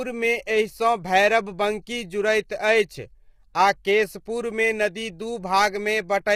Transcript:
एहिसँ भैरबबङ्की जुड़ैत अछि, आ केशपुरमे नदी दू भागमे